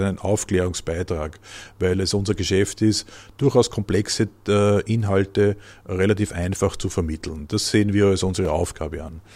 ein Aufklärungsbeitrag, weil es unser Geschäft ist, durchaus komplexe äh, Inhalte relativ einfach zu vermitteln. Das sehen wir als unsere Aufgabe an.